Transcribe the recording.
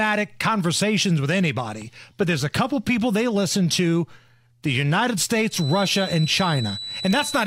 conversations with anybody, but there's a couple people they listen to the United States, Russia, and China. And that's not